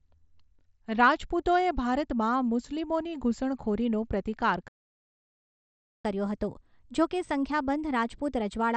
રાજપૂતોએ ભારતમાં મુસ્લિમોની ઘૂસણખોરીનો પ્રતિકાર કર્યો હતો, જો કે સંખ્યાબંધ રાજપૂત રજવાડાઓ